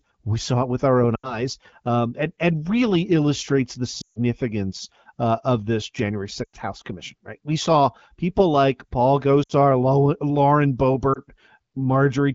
uh, we saw it with our own eyes, um, and and really illustrates the significance uh, of this January sixth House Commission, right? We saw people like Paul Gosar, Lauren Boebert, Marjorie